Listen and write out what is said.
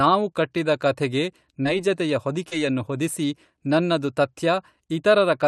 ನಾವು ಕಟ್ಟಿದ ಕಥೆಗೆ ನೈಜತೆಯ ಹೊದಿಕೆಯನ್ನು ಹೊದಿಸಿ, ನನ್ನದು ತಥ್ಯ ಇತರರ